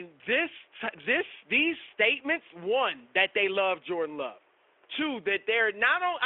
this this these statements one that they love Jordan Love. Two, that they're not on.